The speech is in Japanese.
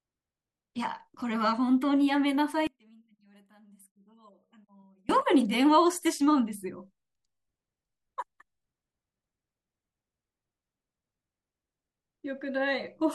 いや、これは本当にやめなさいってみんなに言われたんですけど、あの、夜に電話をしてしまうんですよ。よくない、本